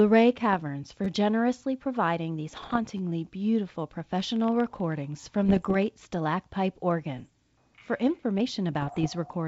Luray Caverns for generously providing these hauntingly beautiful professional recordings from the great stalactite organ. For information about these recordings